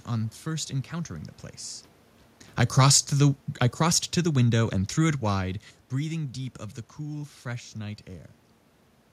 on first encountering the place. I crossed, to the, I crossed to the window and threw it wide, breathing deep of the cool, fresh night air.